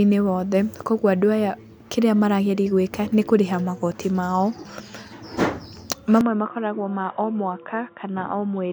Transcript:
wothe kwoguo andũ aya kĩrĩa marageria gwĩka nĩ kũrĩha magoti mao. Mamwe makoragwo ma o mwaka kana o mweri